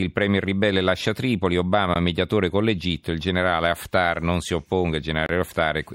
il premier ribelle lascia Tripoli, Obama mediatore con l'Egitto, il generale Haftar non si opponga, il generale Haftar